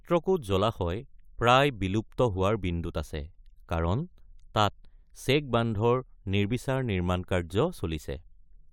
চিত্ৰকোট জলাশয় প্ৰায় বিলুপ্ত হোৱাৰ বিন্দুত আছে কাৰণ তাত চেক বান্ধৰ নিৰ্বিচাৰ নিৰ্মাণকাৰ্য চলিছে।